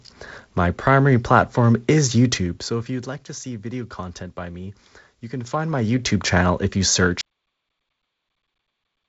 My primary platform is YouTube, so if you'd like to see video content by me, you can find my YouTube channel if you search